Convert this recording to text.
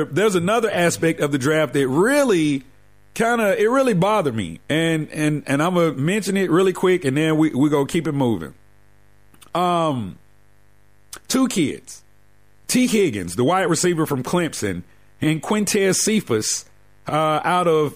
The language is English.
there's another aspect of the draft that really kind of it really bothered me. And and and I'm gonna mention it really quick and then we we go keep it moving. Um two kids. Tee Higgins, the wide receiver from Clemson, and Quintez Cephas uh, out of